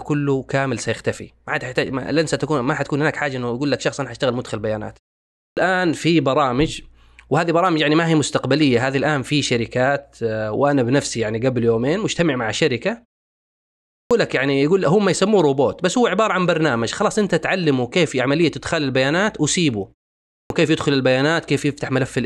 كله كامل سيختفي ما عاد حتى... ما... لن ستكون ما حتكون هناك حاجه انه يقول لك شخص انا حاشتغل مدخل بيانات الان في برامج وهذه برامج يعني ما هي مستقبليه هذه الان في شركات آه، وانا بنفسي يعني قبل يومين مجتمع مع شركه لك يعني يقول هم يسموه روبوت بس هو عباره عن برنامج خلاص انت تعلمه كيف عمليه ادخال البيانات وسيبه كيف يدخل البيانات كيف يفتح ملف